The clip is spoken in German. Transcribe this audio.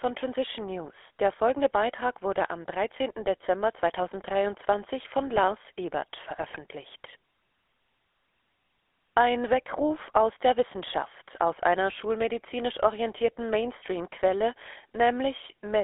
von Transition News. Der folgende Beitrag wurde am 13. Dezember 2023 von Lars Ebert veröffentlicht. Ein Weckruf aus der Wissenschaft, aus einer schulmedizinisch orientierten Mainstream-Quelle, nämlich